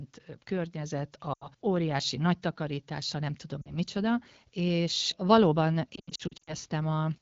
környezet, a óriási nagy takarítása, nem tudom micsoda, és valóban én is úgy kezdtem a,